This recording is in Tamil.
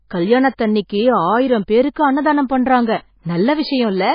கல்யாணத்தன்னிக்கு ஆயிரம் பேருக்கு அன்னதானம் பண்றாங்க. நல்ல விஷயம் இல்ல.